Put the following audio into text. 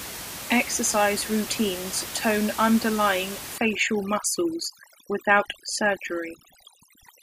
Exercise routines tone underlying facial muscles without surgery.